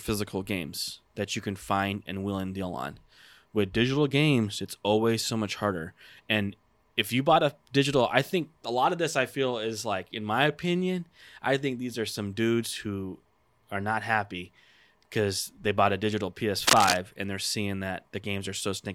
physical games that you can find and will and deal on. With digital games, it's always so much harder. And if you bought a digital, I think a lot of this I feel is like, in my opinion, I think these are some dudes who are not happy because they bought a digital PS5 and they're seeing that the games are so stinking